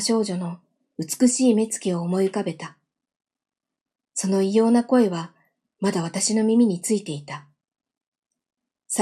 少女の美しい目つきを思い浮かべた。その異様な声は、まだ私の耳についていた。